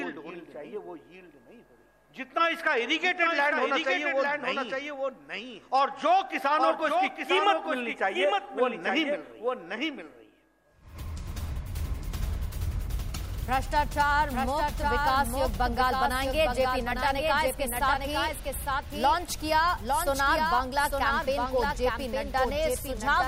yield होनी चाहिए वो यील्ड नहीं हो रही जितना इसका इरिगेटेड लैंड होना चाहिए वो नहीं है और जो किसानों को इसकी कीमत मिलनी चाहिए वो नहीं मिल रही है भ्रष्टाचार मुक्त विकास युग बंगाल बनाएंगे जेपी नड्डा ने कहा इसके साथ ही लॉन्च किया सोनार बांग्ला कैंपेन को जेपी नड्डा